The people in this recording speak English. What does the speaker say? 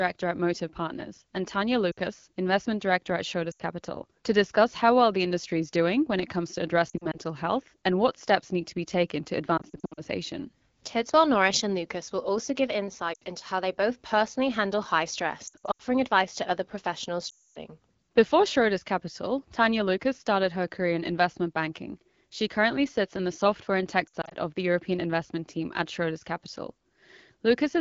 Director at Motive Partners, and Tanya Lucas, Investment Director at Schroders Capital, to discuss how well the industry is doing when it comes to addressing mental health and what steps need to be taken to advance the conversation. Tidswell, Norrish, and Lucas will also give insight into how they both personally handle high stress, offering advice to other professionals struggling. Before Schroders Capital, Tanya Lucas started her career in investment banking. She currently sits in the software and tech side of the European investment team at Schroders Capital. Lucas is